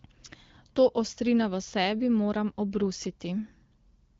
To ostrino v sebi moram obrusiti.